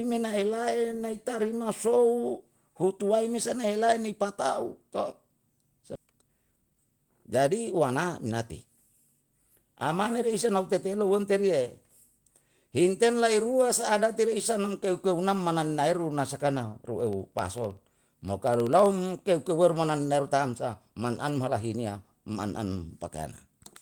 na me ela'e nai tarima sou hutuwai me sana elai ni pata'u. se jadi wana nati, amane reisa nautetelu uwemteriye, himtei lai rua sa'adati re isam na keu keu nam manannaeru nasakana ru eu pasol, mo kalu laum keu keuhueru mananneru taam sa. man an malahiniya um an an pakeyana